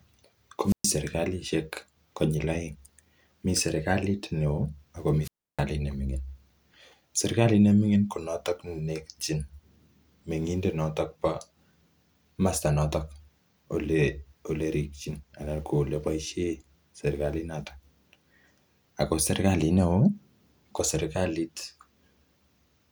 komi serkalishek konyil oeng mi serkalit neo ak komi serkalit ne ming'in. Serkalit ne ming'in konoto neityin meng'indet nebo komosta noton ole rikyin ole boisie serkalinoto. Ago serkalit neo ko serkalit